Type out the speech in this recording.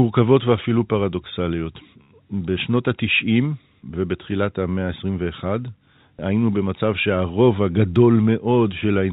מורכבות ואפילו פרדוקסליות. בשנות ה-90 ובתחילת המאה ה-21 היינו במצב שהרוב הגדול מאוד של